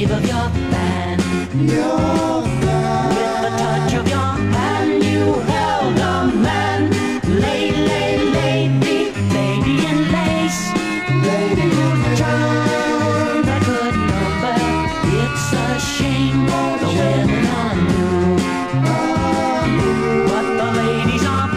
of your fan. Yeah.